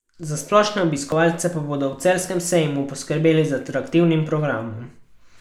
Za splošne obiskovalce pa bodo v Celjskem sejmu poskrbeli z atraktivnim programom.